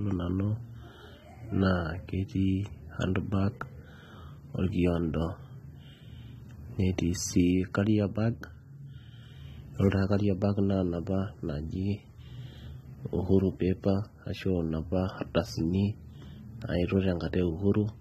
nanu naa ketii handbag orkiondo netii sii carrier bag yiolo taa carrier bag naa inapa naaji uhuru paper ashu inapa ardasini naetuo tenkata e uhuru